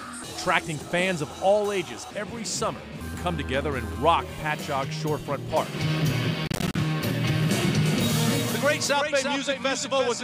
attracting fans of all ages every summer come together and rock Patchogue Shorefront Park. The Great South Bay Music Festival was